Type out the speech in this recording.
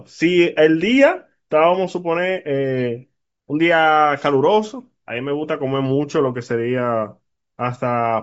Si el día, estábamos a suponer, eh, un día caluroso, a mí me gusta comer mucho lo que sería hasta